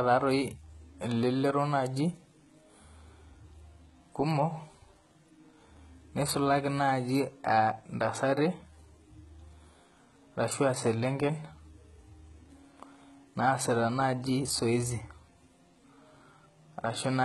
tatoi elelero naji kumok, nisulaki naji ah intasati ashua selenken, naasita naji zoezi. Arashu